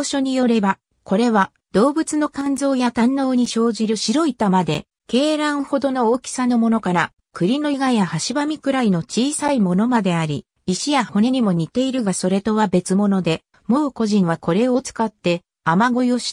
書によれば、これは動物の肝臓や胆脳に生じる白い玉で、鶏卵ほどの大きさのものから、栗のイガや端ばみくらいの小さいものまであり、石や骨にも似ているがそれとは別物で、もう個人はこれを使って雨乞いし